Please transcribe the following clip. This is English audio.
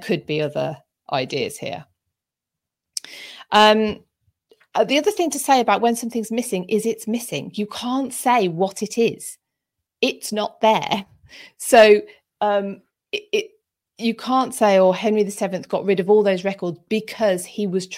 could be other ideas here. Um, uh, the other thing to say about when something's missing is it's missing. You can't say what it is. It's not there. So um, it, it, you can't say, oh, Henry VII got rid of all those records because he was